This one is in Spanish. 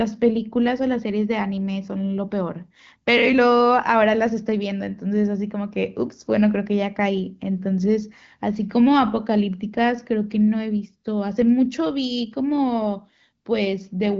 las películas o las series de anime son lo peor, pero y luego ahora las estoy viendo, entonces así como que, ups, bueno, creo que ya caí. Entonces, así como apocalípticas, creo que no he visto. Hace mucho vi como pues The